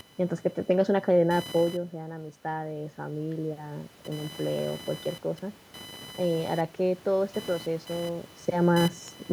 Mientras que te tengas una cadena de apoyo, sean amistades, familia, un empleo, cualquier cosa eh, hará que todo este proceso sea más,